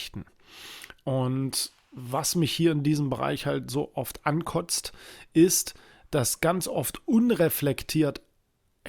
Und was mich hier in diesem Bereich halt so oft ankotzt, ist, dass ganz oft unreflektiert